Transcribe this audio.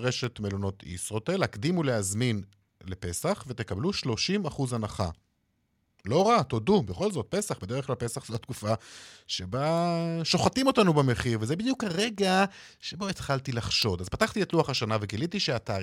רשת מלונות ישרוטל. הקדימו להזמין לפסח ותקבלו 30% הנחה. לא רע, תודו, בכל זאת, פסח, בדרך כלל פסח זו התקופה שבה שוחטים אותנו במחיר, וזה בדיוק הרגע שבו התחלתי לחשוד. אז פתחתי את לוח השנה וגיליתי שהתאריכים